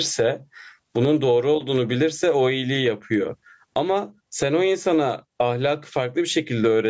bunun doğru olduğunu bilirse o iyiliği yapıyor. Ama sen o insana ahlakı farklı bir şekilde